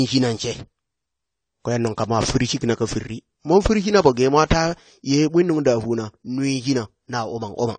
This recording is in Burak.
shinashe kwen nuŋka mwa firi shi kina ka firiri, mon firi shina ɓo ge mwata ye ɓwin nuŋ da funa nwiŋ shina, na umaŋ uma,